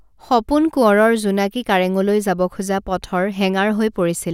সপোন কোৱঁৰৰ জোনাকী কাৰেঙলৈ যাব খোজা পথৰ হেঙাৰ হৈ পৰিছিল